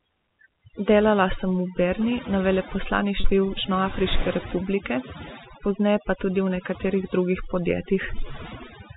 Delala sem v Bernu na veleposlaništvu Južnoafriške republike, pozneje pa še v nekaj drugih podjetjih.